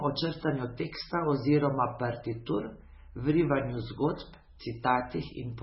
o črtanju teksta oziroma partitur, vrivanju zgodb, citatih in